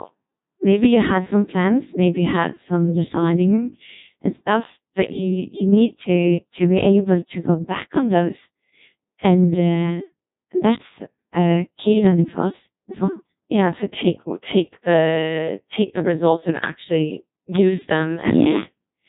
Maybe mm-hmm. you mm. had some plans, maybe you had some designing and stuff, but you you need to to be able to go back on those, and uh, and that's a key learning for us as well. Yeah, so take take the take the results and actually use, them and yeah.